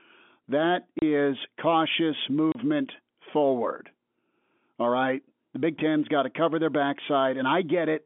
That is cautious movement forward. All right. The Big Ten's got to cover their backside, and I get it,